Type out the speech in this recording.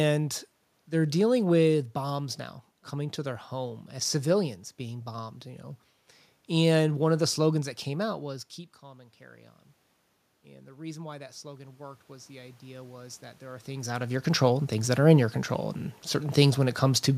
and they're dealing with bombs now coming to their home as civilians being bombed. You know, and one of the slogans that came out was "Keep calm and carry on." And the reason why that slogan worked was the idea was that there are things out of your control and things that are in your control. And certain things when it comes to,